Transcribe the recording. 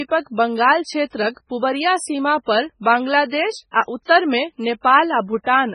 बङ्गाल क्षेत्रक पुबरिया सीमा पर बाङ्गलादेश आ उत्तरमे नेपाल आ भूटान